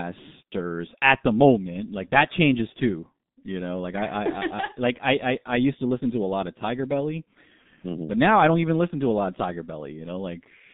podcasters at the moment, like that changes too. You know, like I, I, I, I like I, I I used to listen to a lot of Tiger Belly, mm-hmm. but now I don't even listen to a lot of Tiger Belly. You know, like